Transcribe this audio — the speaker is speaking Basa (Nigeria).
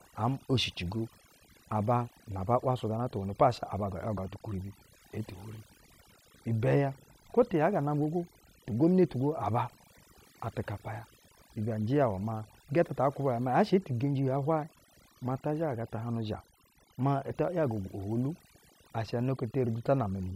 oo oshicigo, aba na ba ‘wasu gana ata o. iwɛnɛpa asha aba ga ‘yagawa tu ukwuribi ee ti hwuri. Ibɛ ya kwo ti nyaa ga namɛ gaago, tu-ugwominiti go aba atɛ kappa ya, ibɛ njɛ ya iwɛ maa shɛ ee ti genji hwajɛ maa ta zhagaga tahaŋnu zhiaŋ, maa ta ‘yaga ohwolu, asha neke ti eri du ta nama nu-umbe,